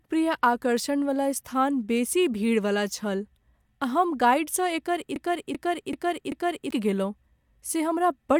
लोकप्रिय आकर्षण वाला स्थान बेसी भीड़वला छल, आ हम गाइडसँ एकर चूकि गेलहुँ से हमरा